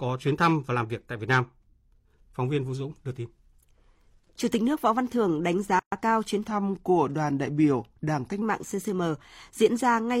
có chuyến thăm và làm việc tại Việt Nam. Phóng viên Vũ Dũng đưa tin. Chủ tịch nước Võ Văn Thưởng đánh giá cao chuyến thăm của đoàn đại biểu Đảng Cách mạng CCM diễn ra ngay